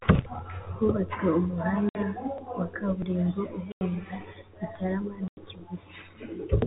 hubatswe umuhanda wa kaburimbo uhuza gitarama kibuye